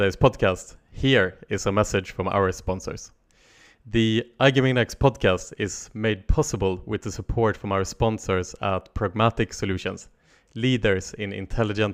today's podcast, here is a message from our sponsors. The iGaming podcast is made possible with the support from our sponsors at Pragmatic Solutions, leaders in intelligent